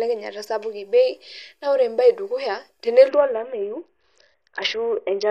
enkibelekenyata sapuk bei, na ore ebae edukuya tenelotu olameyu, ashu enchan